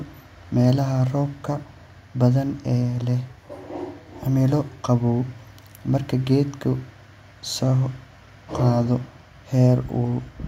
melaha robka badan ee leh cimilo qawow marku geedka her u